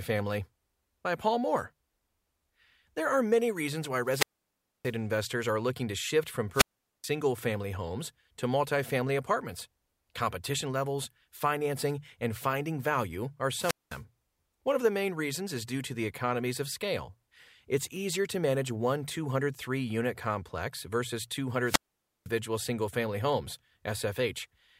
Multifamily by Paul Moore. There are many reasons why investors are looking to shift from single family homes to multifamily apartments. Competition levels, financing, and finding value are them. One of the main reasons is due to the economies of scale. It's easier to manage one 203 unit complex versus 203 individual single family homes, SFH.